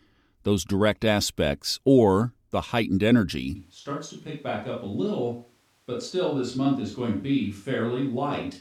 those direct aspects, or the heightened energy starts to pick back up a little, but still, this month is going to be fairly light